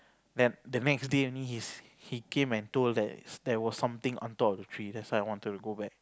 then the next day only he he came and told that there was something on top of the tree that's why I wanted to go back